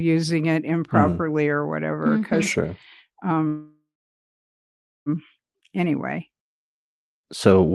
using it hmm. improperly mm. or whatever. Because mm-hmm. sure um, anyway. So